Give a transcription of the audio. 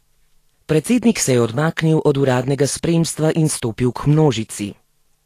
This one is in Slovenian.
Predsednik se je odmaknil od uradnega spremstva in stopil k množici.